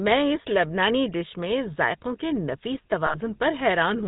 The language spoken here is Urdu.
میں اس لبنانی ڈش میں ذائقوں کے نفیس توازن پر حیران ہوں۔